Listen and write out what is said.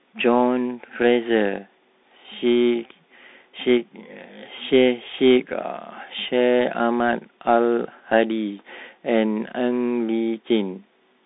John Fraser Syed Sheikh Syed Ahmad Al Hadi and Ng Li Chin